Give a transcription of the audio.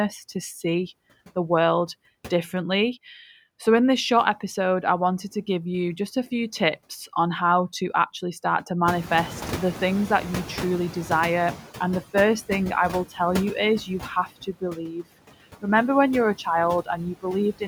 to see the world differently. So, in this short episode, I wanted to give you just a few tips on how to actually start to manifest the things that you truly desire and the first thing I will tell you is you have to believe. Remember when you were a child and you believed in